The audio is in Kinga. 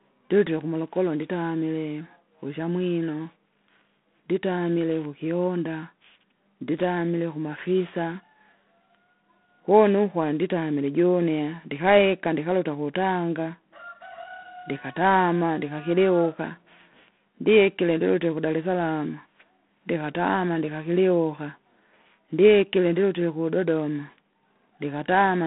ndirutire uku Morogoro nditamileo ku Chamwino, nditamile ku Kihonda, nditamile ku Mafisa, kunu ukwanditamile june aaha! ndikahela ndikaruta ku Tanga, ndikataa ndikakiriuka, ndyekire ndirute ndirute ku Daresalama, ndikatama ndikakiriuka, ndyekire ndirutire ku Dodoma, ndikatama